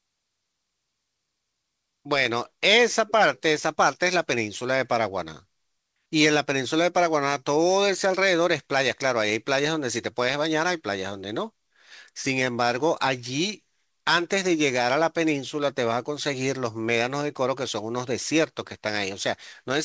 Bueno, esa parte, esa parte es la península de Paraguaná. Y en la península de Paraguaná todo ese alrededor es playas. Claro, ahí hay playas donde sí te puedes bañar, hay playas donde no. Sin embargo, allí, antes de llegar a la península, te vas a conseguir los médanos de Coro, que son unos desiertos que están ahí. O sea, no